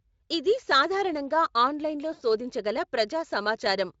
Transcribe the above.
ఇది సాధారణంగా ఆన్లైన్లో శోధించగల ప్రజా సమాచారం.